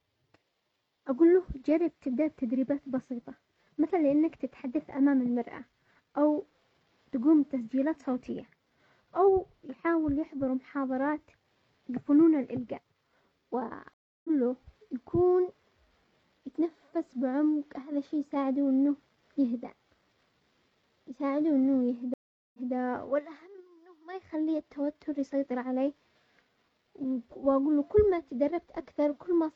اقول له جرب تبدأ تدريبات بسيطة، مثلا انك تتحدث امام المرأة، او تقوم بتسجيلات صوتية، او يحاول يحضر محاضرات بفنون الالقاء، واقول له يكون يتنفس بعمق هذا الشي يساعدونه انه يهدأ- يساعدوه انه يهدأ والاهم انه ما يخلي التوتر يسيطر عليه، واقول له كل ما تدربت اكثر وكل ما